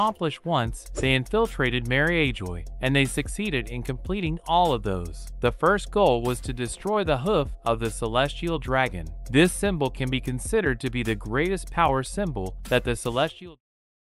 accomplish once they infiltrated Mary Geoise, and they succeeded in completing all of those. The first goal was to destroy the hoof of the Celestial Dragon. This symbol can be considered to be the greatest power symbol that the Celestial Dragons